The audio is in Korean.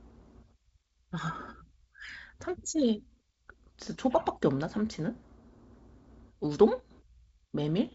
참치. 진짜 초밥밖에 없나? 참치는? 우동? 메밀?